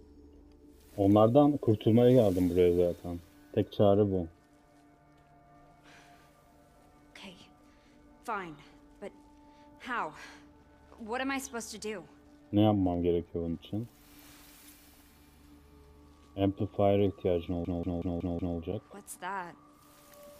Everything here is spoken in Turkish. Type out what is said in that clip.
Onlardan kurtulmaya geldim buraya zaten. Tek çare bu. Okay. Fine. But how? What am I supposed to do? Ne yapmam gerekiyor onun için? Amplifier'a ihtiyacın olacak. What's that?